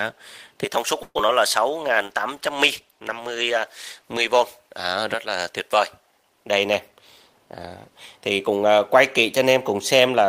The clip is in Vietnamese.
thì thông số của nó là 6.800 mi 50 à, 10V à, rất là tuyệt vời đây nè À, thì cùng à, quay kỹ cho anh em cùng xem